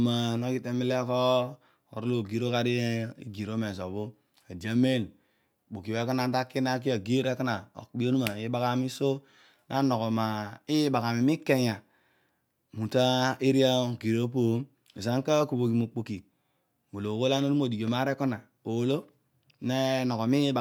oghi te emelego orol ogirogh aro girobha mezo bho, ede amen ikpoki ana takina kug agir, okpe onuma ibaghani so na nogho ma tbaghami mikanya mitu aria ogir opo bho, ezo ulo ama ka kobhogh, mokpoki molo aghol, oghor ana natu modighiom maar ekona olo, ne nogho mikanya